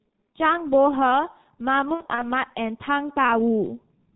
Zhang Bohe Mahmud Ahmad and Tang Da Wu